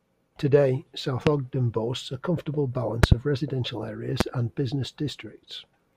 Today, South Ogden boasts a comfortable balance of residential areas and business districts.